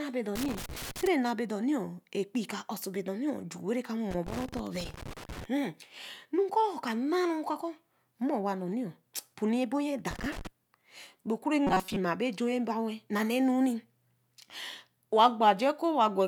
naabori-ɛh sa naa boonee ka uso bodinee-ɛh we reka wema oboni otor bi yah ɛuu kuu ka naa-ɛh wo ka kɔ̃ wa mo-ɛh-mpoonẽ ɛboyẽẽ dor-aa be oku reka fii ma ɛjui ba aea nana ɛnu-ɛh iwa gbo ajo ɛkorh owa ogbo